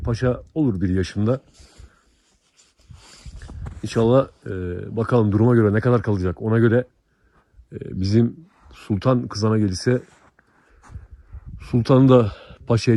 paşa olur bir yaşında. İnşallah e, bakalım duruma göre ne kadar kalacak. Ona göre e, bizim Sultan kızana gelirse Sultan'ı da paşaya